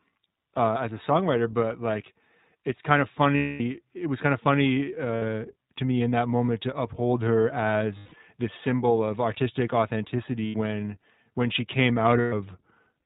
uh, as a songwriter, but like, it's kind of funny. It was kind of funny. Uh, to me in that moment to uphold her as this symbol of artistic authenticity when when she came out of